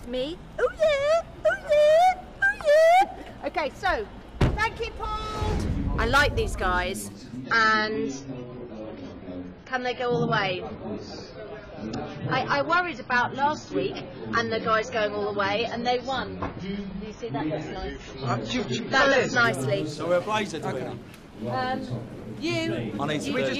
me. Oh yeah. Oh yeah. Oh yeah. Okay, so thank you, Paul. I like these guys, and can they go all the way? I, I, worried about last week and the guys going all the way, and they won. Do you see that looks nice? Uh, that looks nicely. So we're a blazer, do Um, you, I need to. You, you,